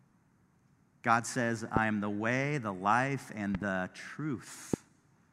God says, I am the way, the life, and the truth.